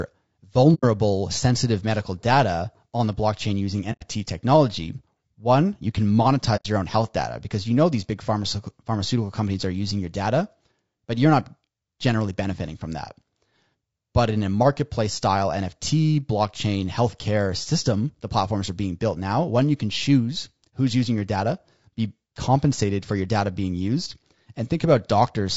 vulnerable, sensitive medical data on the blockchain using NFT technology, one, you can monetize your own health data because you know these big pharmaceutical companies are using your data, but you're not generally benefiting from that but in a marketplace style NFT, blockchain, healthcare system, the platforms are being built now. One, you can choose who's using your data, be compensated for your data being used. And think about doctors